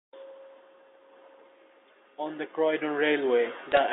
On the Croydon Railway the